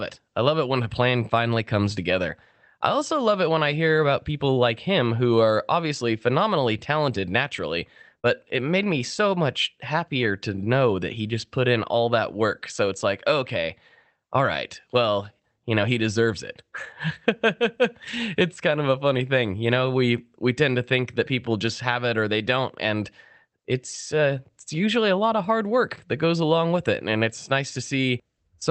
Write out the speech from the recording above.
it. I love it when a plan finally comes together. I also love it when I hear about people like him who are obviously phenomenally talented naturally, but it made me so much happier to know that he just put in all that work. So it's like, okay, all right, well, you know, he deserves it. it's kind of a funny thing, you know. We we tend to think that people just have it or they don't, and it's uh, it's usually a lot of hard work that goes along with it, and it's nice to see